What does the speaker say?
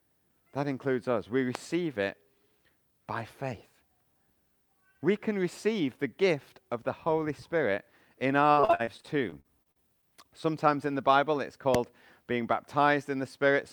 That includes us. We receive it by faith we can receive the gift of the Holy Spirit in our lives too. Sometimes in the Bible, it's called being baptized in the Spirit.